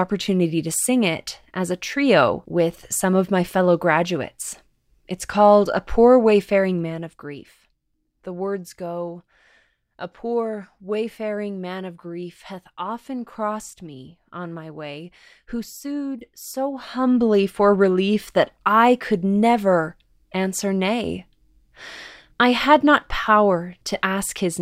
opportunity to sing it as a trio with some of my fellow graduates. It's called A Poor Wayfaring Man of Grief. The words go, a poor, wayfaring man of grief hath often crossed me on my way, who sued so humbly for relief that I could never answer nay. I had not power to ask his